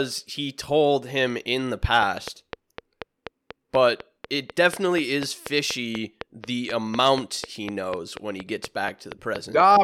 he told him in the past, but it definitely is fishy the amount he knows when he gets back to the present. Ah,